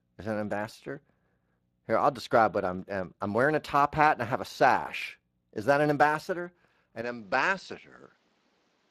Is an ambassador? Here, I'll describe what I'm. Um, I'm wearing a top hat and I have a sash. Is that an ambassador? An ambassador